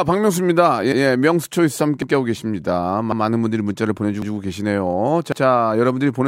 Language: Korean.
박명수입니다. 예, 명수 초이스 함께하고 계십니다. 많은 분들이 문자를 보내주고 계시네요. 자, 여러분들이